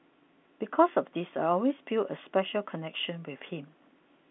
because of this I always feel a special connection with him